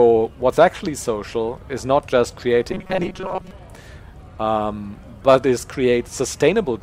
So what's actually social is not just creating any job, um, but is create sustainable